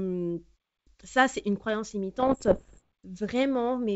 euh, ça c'est une croyance limitante vraiment, mais